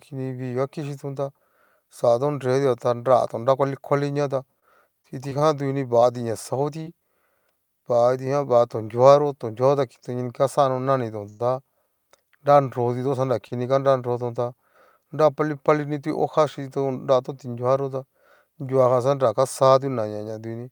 kini vii akichíton ta xatón nretua ta nragtón nra kualikualiñatá kitijan duni vatí ña xaoti va kitijan va to nruaxó to nruaxó ta kini ga xanó nanitón tá nraróton kitoxo xanra nranrotón ta nra pali pali tu hoja chíto nra totinruaxotá nruajan tu kaxatunraña ñaduni